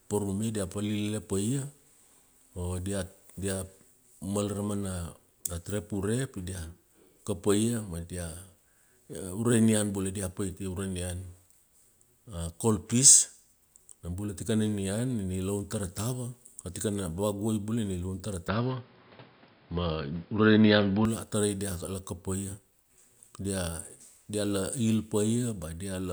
parumia dia palile pa ia, io dia dia mal ra mana, a trap ure pi dia kapaia, ma dia, ure nian bula dia paitia ure nian. A kolpis nam bula tikana nian nina i laun tara tava, tikana vavaguai bula nina i laun tara tava. Ma ure ra nian bula a tarai dia la kapaia, dia dia la il pa ia ba dia la